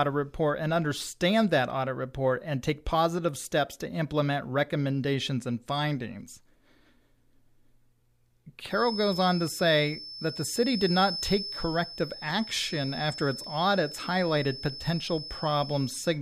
audit report and understand that audit report and take positive steps to implement recommendations and findings. Carroll goes on to say that the city did not take corrective action after its audits highlighted potential problem signals.